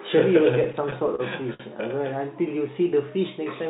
surely you will get some sort of fish ah that's why until you see the fish next time